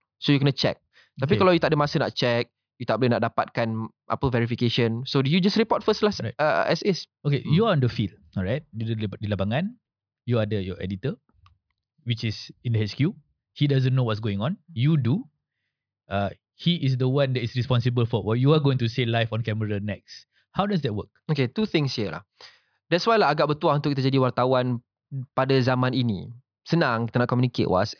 So you kena check. Tapi okay. kalau you tak ada masa nak check, you tak boleh nak dapatkan apa verification so you just report first lah right. uh, as is okay hmm. you are on the field alright di, di, di lapangan you ada your editor which is in the HQ he doesn't know what's going on you do uh, he is the one that is responsible for what you are going to say live on camera next how does that work okay two things here lah that's why lah agak bertuah untuk kita jadi wartawan pada zaman ini senang kita nak communicate whatsapp